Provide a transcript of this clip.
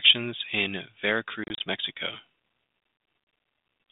actions in Veracruz, Mexico.